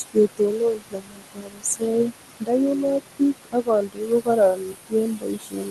ketonon namet ab asoya ndakinet biik ak kandoik ko karanitu eng' boishe ngwai